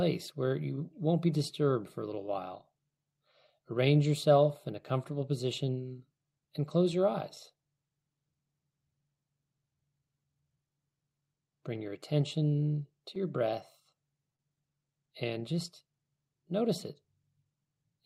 place where you won't be disturbed for a little while. Arrange yourself in a comfortable position and close your eyes. Bring your attention to your breath and just notice it